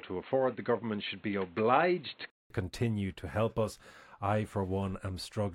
to afford. The government should be obliged to continue to help us I, for one, am struggling